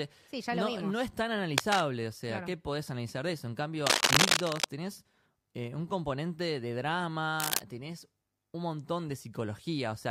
ya no, es tan analizable. O sea, ¿qué podés analizar de eso? En cambio, en It 2 tenés eh, un componente de drama, tenés un montón de psicología. O sea,